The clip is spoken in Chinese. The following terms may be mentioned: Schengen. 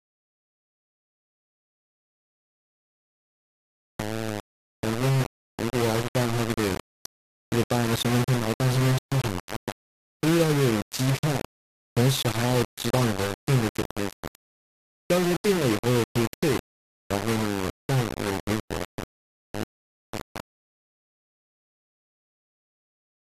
哦，反正如果我要去办的话，就得就得办一个申根签，然后办申根签又很麻烦，他又要有机票，同时还要知道你的订的酒店是怎么样子的。虽然说订了以后可以退，然后呢，但我就觉得很麻烦，我就一直没没办。